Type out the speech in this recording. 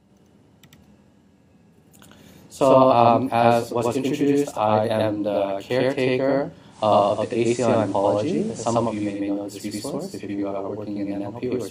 So um, as was introduced, I am the caretaker uh, of the ACL Anthology. some of you may know this resource if you are working in NLP or